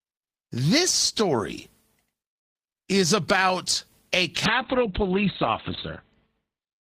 This story is about a Capitol police officer